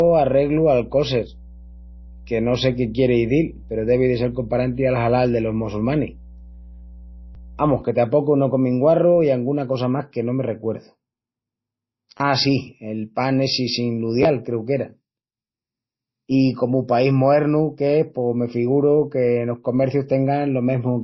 arreglu al kosher, que no sé qué quieri izil, peru devi de sel comparanti al halal delos mossulmanis. Amus, que tapocu no comin guarru i anguna cosa más que no me recuerdu. Á, sí, el pan essi sin ludial creu qu'era. I comu país moernu qu'es pos me figuru que enos comercius tengan lo mesmu